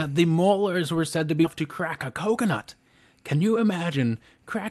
that the molars were said to be enough to crack a coconut. Can you imagine cracking